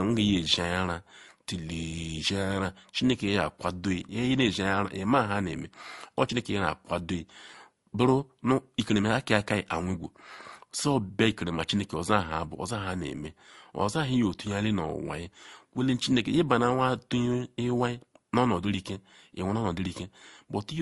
nke iyeshianyara till ishenanyara chineke yakwadoyi ineshenanyara ima nha neme kpo chineke nakwadoyi buru nu ikerima ke akayi aweqwu so obegirima chineke owe nha ayabu owenha ayaneme oza nhe iyetuyale nu anwa kwele chineke, ibana anwa tuyi iwai nu onodu rike ewu nu onodirike but